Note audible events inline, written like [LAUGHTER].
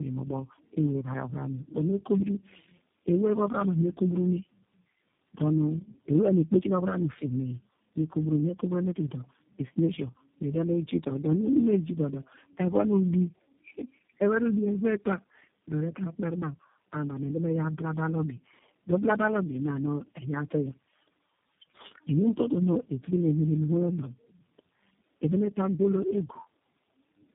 mu ubo ewey uvai ovuram yor dor me kobiri ewey uvai ovuram yor me kobronu dor nu ewey yor nu ekpeki nu ovuram ofiekime yor me kobrone, ekobronete dor esinesio eda me ja uto nu nu me yi ja uto dor evon udi [HESITATION] evon udi evam me ta kperi baw mamu baw ede me yi yaw iblabal ubi dor ublabal ubi nina nu eyaw te yor inum tulu nu etulu me mene mu iwin udom, etulu da gbolo egu